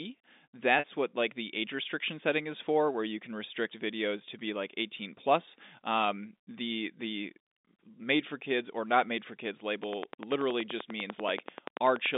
That's what like the age restriction setting is for, where you can restrict videos to be like 18 plus. Um, the the made for kids or not made for kids label literally just means like are